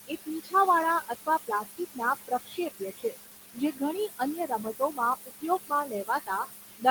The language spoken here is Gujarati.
એ પીંછાવાળા અથવા પ્લાસ્ટિકના પ્રક્ષેપ્ય છે જે ઘણી અન્ય રમતોમાં ઉપયોગમાં લેવાતા